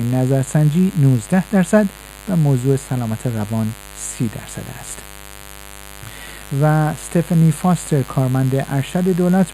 این نظرسنجی 19 درصد و موضوع سلامت روان 30 درصد است. و استفانی فاستر کارمند ارشد دولت